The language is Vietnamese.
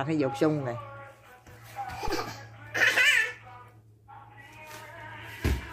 thấy dục sung này.